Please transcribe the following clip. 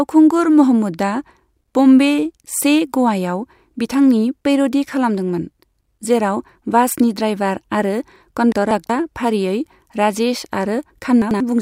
फावखुंगुर महमूदआ बम्बे से गवायाव बिथांनि पैर'डी खालामदोंमोन, जेराव बासनि ड्राइभार आरो कन्डाक्तरा फारियै 'राजेश' आरो 'खान्ना'